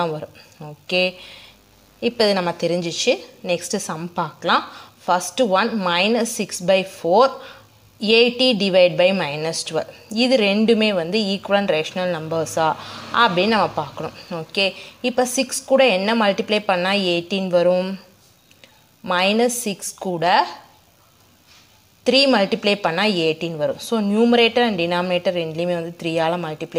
தான் வரும் ஓகே இப்போ இது நம்ம தெரிஞ்சிச்சு நெக்ஸ்ட்டு சம் பார்க்கலாம் first one minus six by four eighty divide by minus twelve இது ரெண்டுமே வந்து ஈக்குவலன் ரேஷ்னல் நம்பர்ஸா அப்படின்னு நம்ம பார்க்கணும் ஓகே இப்போ சிக்ஸ் கூட என்ன மல்டிப்ளை பண்ணால் எயிட்டீன் வரும் மைனஸ் சிக்ஸ் கூட த்ரீ மல்டிப்ளை பண்ணால் எயிட்டீன் வரும் ஸோ நியூமரேட்டர் அண்ட் டினாமினேட்டர் ரெண்டுலேயுமே வந்து த்ரீயால் மல்டிப்ளை